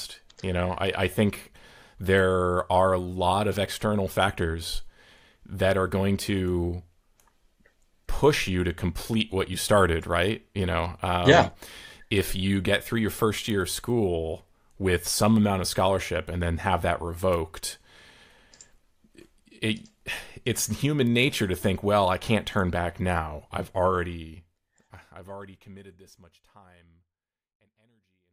You know, I, I think there are a lot of external factors that are going to push you to complete what you started, right? You know, um, yeah. If you get through your first year of school with some amount of scholarship and then have that revoked, it it's human nature to think, well, I can't turn back now. I've already I've already committed this much time and energy